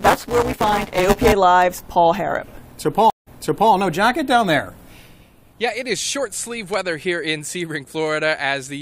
That's where we find AOPA Live's Paul Harrop. So, Paul, no jacket down there. Yeah, it is short sleeve weather here in Sebring, Florida, as the